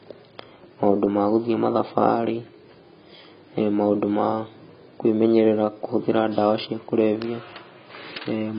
maũndũ ma gũthiĩ mathabarĩ, maũndũ ma kwĩmenyerera kũhũthĩra ndawa cia kũrebia,